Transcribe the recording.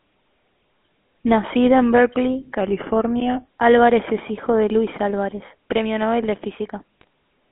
Nacido en Berkeley, California, Alvarez es hijo de Luis Alvarez, Premio Nobel de física.